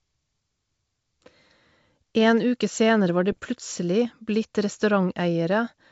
En uke senere var de plutselig blitt restauranteiere